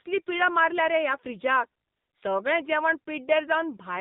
कसली पिडा मारल्या रे ह्या फ्रीजाक, सगळें जेवण पिड्डेर जावन भायर